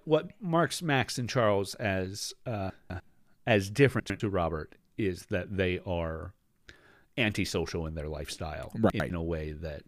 what marks Max and Charles as uh, as different to Robert is that they are antisocial in their lifestyle, right? In a way that